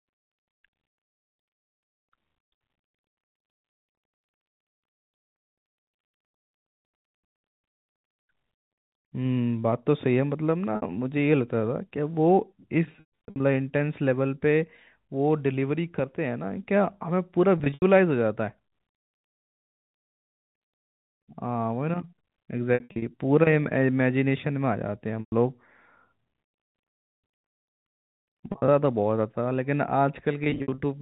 हम्म, बात तो सही है मतलब ना मुझे ये लगता था कि वो इस मतलब इंटेंस लेवल पे वो डिलीवरी करते हैं ना क्या हमें पूरा विजुअलाइज हो जाता है हाँ वो है ना एग्जैक्टली exactly, पूरा इमेजिनेशन में आ जाते हैं हम लोग मज़ा तो बहुत आता था लेकिन आजकल के यूट्यूब